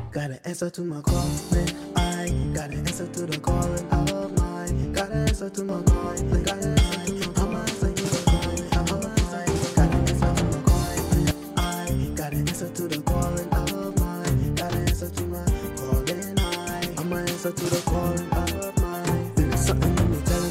Got an answer to my calling, I Got an answer to the calling of mine Got an answer to my calling, I I'm an answer to the calling of to the corner of my Feeling something in me telling